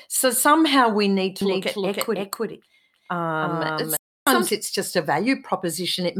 So somehow we need to look at equity. Um, sometimes it's just a value proposition. It